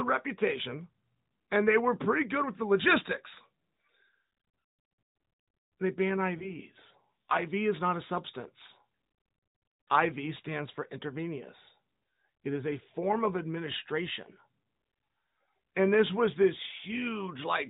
reputation and they were pretty good with the logistics. They ban IVs. IV is not a substance. IV stands for intravenous. It is a form of administration. And this was this huge, like,